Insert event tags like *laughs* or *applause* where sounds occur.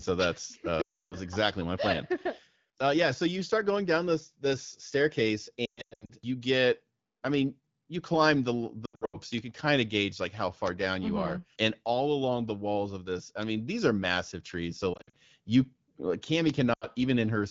so that's uh, was exactly my plan. *laughs* Uh, yeah, so you start going down this this staircase, and you get, I mean, you climb the the rope, so you can kind of gauge like how far down you mm-hmm. are, and all along the walls of this, I mean, these are massive trees, so like you. Like Cammy cannot, even in her